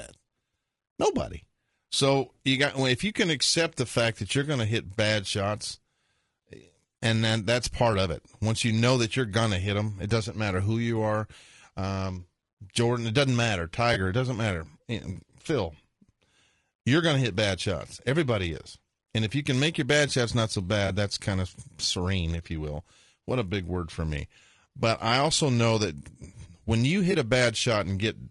Nobody. So you got if you can accept the fact that you're going to hit bad shots, and then that's part of it. Once you know that you're gonna hit them, it doesn't matter who you are, um, Jordan. It doesn't matter, Tiger. It doesn't matter, eh, Phil. You're gonna hit bad shots. Everybody is, and if you can make your bad shots not so bad, that's kind of serene, if you will. What a big word for me. But I also know that when you hit a bad shot and get